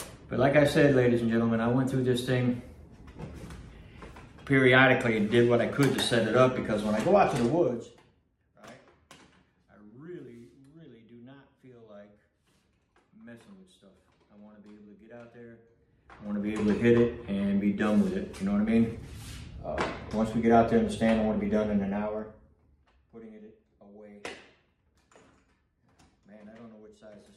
But like I said, ladies and gentlemen, I went through this thing periodically and did what I could to set it up because when I go out to the woods, right, I really, really do not feel like messing with stuff. I want to be able to get out there. I want to be able to hit it and be done with it. You know what I mean? Uh, once we get out there in the stand, I want to be done in an hour, putting it away. Man, I don't know which size this